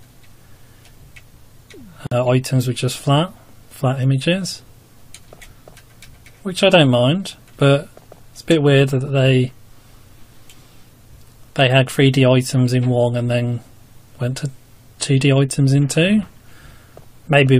uh, items were just flat, flat images, which I don't mind, but it's a bit weird that they they had 3D items in one and then went to 2D items in two. Maybe